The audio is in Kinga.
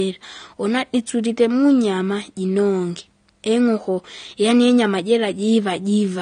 Unadisulile munyama, jinongi ing'uku, yaani inyama jira jiva- jivava,